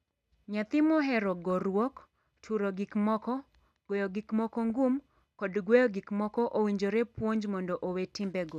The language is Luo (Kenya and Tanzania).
Nyathi mohero goruok, turo gik moko, goyo gik moko ngum, kod gweyo gik moko owinjore puonj mondo owee timbego.